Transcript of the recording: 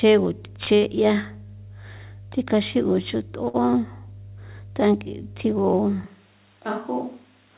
chjego che'ia thi kaxin 'u nchu t'on uan tangi tjigu ajo,